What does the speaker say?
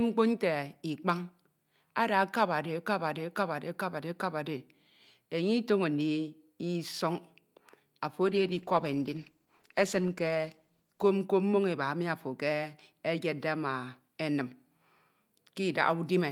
mkpo nte ikpañ ada akabade e akabade e, akabade e, akabade e, akabade e, enye itoño ndisọñ, afo edi edikọp e ndin esin ke kom kom mmo eba emi afo ekeyetdde ama enim k'idaha udime